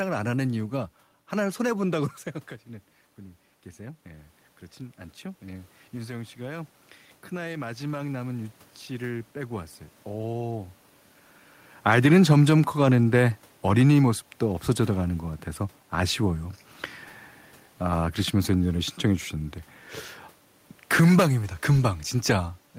안 하는 이유가 하나를 손해 본다고 생각하시는 분이 계세요. 예, 그렇진 않죠. 예, 윤서영 씨가요. 큰아이 마지막 남은 유치를 빼고 왔어요. 오, 아이들은 점점 커가는데 어린이 모습도 없어져 가는 것 같아서 아쉬워요. 아 그러시면서 이제는 신청해 주셨는데 금방입니다. 금방 진짜